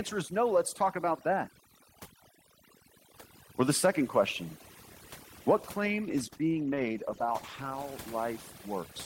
answer is no, let's talk about that. Or the second question What claim is being made about how life works?